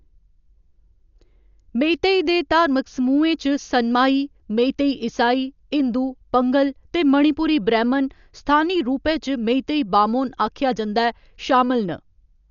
मेईतेई दे धार्मक समूहें च सनमाही, मेईतेई ईसाई, हिंदू, पंगह्‌ल ते मणिपुरी ब्रैह्‌‌मन, स्थानी रूपै च मेईतेई बामोन आखेआ जंदा ऐ, शामल न।